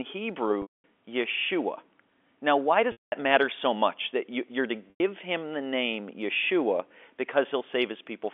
Hebrew, Yeshua. Now, why does that matter so much that you're to give him the name Yeshua because he'll save his people